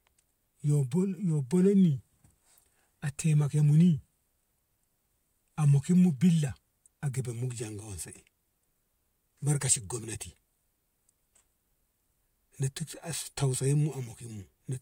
yo bolon ni temake muni a mokin ni billa a gabanmu ga janga wen se e barkacin gommanati na tuk n tausayyayyin